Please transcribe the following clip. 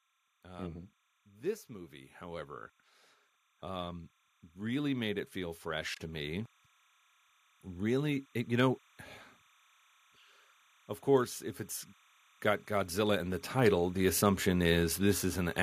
Um, mm-hmm. This movie, however, um, really made it feel fresh to me. Really, it, you know, of course, if it's got Godzilla in the title, the assumption is this is an